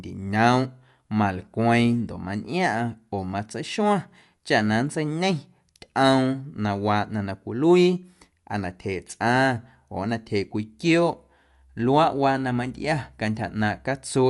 mandiñoomꞌ malcweⁿ ndoꞌ mantꞌiaⁿꞌaⁿ oo matseixuaⁿ chaꞌ na nntseiñe tyꞌoom na waa ꞌnaⁿ na cwiluii aa na tyjeeꞌ tsꞌaⁿ oo aa na tyjeeꞌ cwii quiooꞌ luaꞌwaa na mantꞌia cantyja ꞌnaaⁿꞌ catsueꞌ